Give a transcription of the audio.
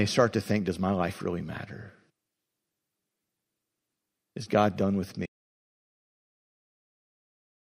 they start to think, does my life really matter? is God done with